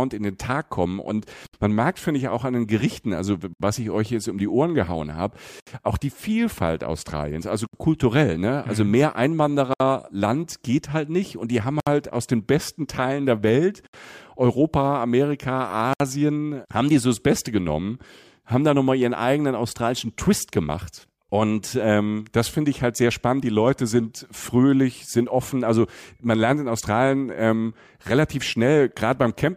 in den Tag kommen. Und man merkt, finde ich, auch an den Gerichten, also was ich euch jetzt um die Ohren gehauen habe, auch die Vielfalt Australiens, also kulturell, ne? Also mhm. mehr Einwandererland geht halt nicht und die haben halt aus den besten Teilen der Welt, Europa, Amerika, Asien, haben die so das Beste genommen haben da nochmal ihren eigenen australischen Twist gemacht und ähm, das finde ich halt sehr spannend. Die Leute sind fröhlich, sind offen. Also man lernt in Australien ähm, relativ schnell, gerade beim Campen,